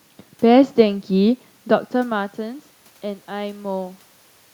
Best Denki Doctor Martens and Eye Mo